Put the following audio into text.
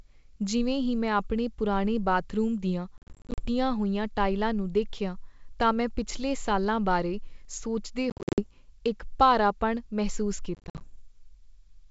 ਜਿਵੇਂ ਹੀ ਮੈਂ ਆਪਣੇ ਪੁਰਾਣੇ ਬਾਥਰੂਮ ਦੀਆਂ ਟੁੱਟੀਆਂ ਹੋਈਆਂ ਟਾਈਲਾਂ ਨੂੰ ਦੇਖਿਆ, ਤਾਂ ਮੈਂ ਪਿਛਲੇ ਸਾਲਾਂ ਬਾਰੇ ਸੋਚਦੇ ਹੋਏ ਇੱਕ ਭਾਰਾਪਣ ਮਹਿਸੂਸ ਕੀਤਾ।